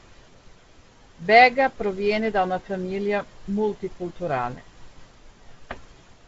Bega proviene da una famiglia multiculturale.